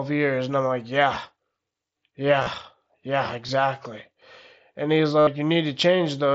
years. And I'm like, Yeah, yeah, yeah, exactly. And he's like, You need to change those